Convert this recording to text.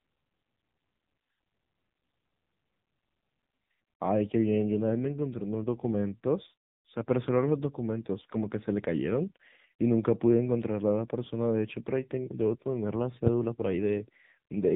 Ay, qué bien. Yo una vez me encontré unos documentos, o sea, pero solo los documentos, como que se le cayeron y nunca pude encontrar a la persona. De hecho, por ahí ten- debo tener la cédula por ahí de, de